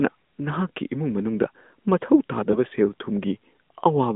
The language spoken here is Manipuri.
ꯅꯍꯥꯛꯀꯤ ꯏꯃꯨꯡ-ꯃꯅꯨꯡꯗ ꯃꯊꯧ ꯇꯥꯗꯕ ꯁꯦꯜ-ꯊꯨꯝꯒꯤ ꯑꯋꯥꯕ